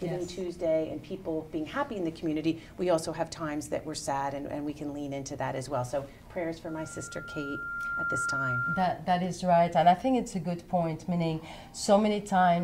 Giving yes. Tuesday and people being happy in the community, we also have times that we're sad and, and we can lean into that as well. So prayers for my sister Kate at this time. That that is right, and I think it's a good point. Meaning, so many times